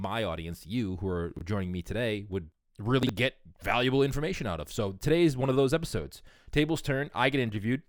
my audience, you who are joining me today, would really get valuable information out of. So today is one of those episodes. Tables turn, I get interviewed